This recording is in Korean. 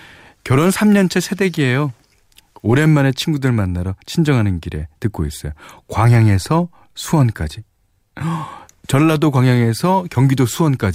결혼 3년째 새댁이에요. 오랜만에 친구들 만나러 친정하는 길에 듣고 있어요. 광양에서 수원까지. 전라도 광양에서 경기도 수원까지.